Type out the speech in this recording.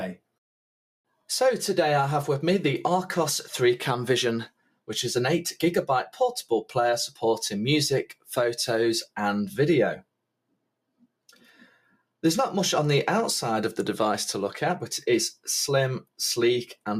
So today I have with me the ARCHOS 3Cam Vision, which is an 8GB portable player supporting music, photos and video. There's not much on the outside of the device to look at, but it is slim, sleek and